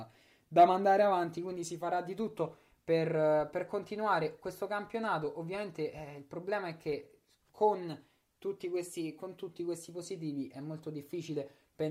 da, mandare avanti, quindi si farà di tutto per, per continuare questo campionato. Ovviamente eh, il problema è che con tutti, questi, con tutti questi positivi è molto difficile